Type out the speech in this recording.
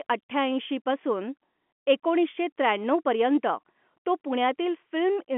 अठ्ठ्याऐंशीपासून एकोणीसशे त्र्याण्णऊ पर्यंत तो पुण्यातील फिल्म